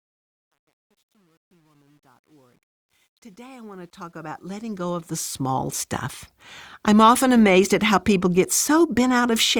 our website at ChristianWorkingWoman.org. Today, I want to talk about letting go of the small stuff. I'm often amazed at how people get so bent out of shape